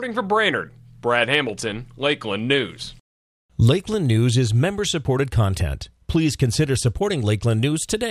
for Brainerd, Brad Hamilton, Lakeland News. Lakeland News is member supported content. Please consider supporting Lakeland News today.